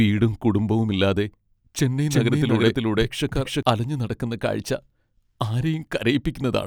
വീടും കുടുംബവും ഇല്ലാതെ ചെന്നൈ നഗരത്തിലൂടെ ഭിക്ഷക്കാർ അലഞ്ഞുനടക്കുന്ന കാഴ്ച്ച ആരെയും കരയിപ്പിക്കുന്നതാണ്.